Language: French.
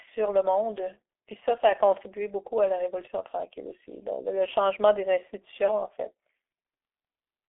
sur le monde. Puis ça, ça a contribué beaucoup à la Révolution tranquille aussi, là, le, le changement des institutions, en fait.